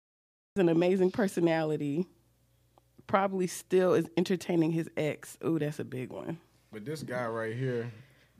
an amazing personality. Probably still is entertaining his ex. Ooh, that's a big one. But this guy right here,